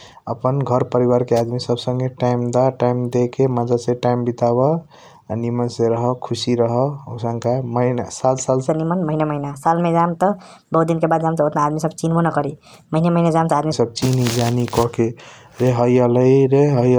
अपन घर परिवारके आदमी सब संगे टाइम द, टाइम देके माजासे टाइम बिताब । आ निमनसे रह खुसी रह उसन्का साल सालसे निमन महिना महिना, सालमे जाम त बहुत दिनके बाद जाम त ओतना आदमी सब चिन्हबो न करी । महीने महीने जाम त चीन्ही जानी कहके, रे है अलै रे है